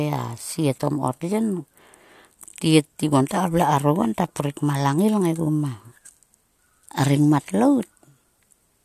a sie to mkor yin, ktet to te ka vle kar oguon tprik ma langail ngaigu ma rengmat lout.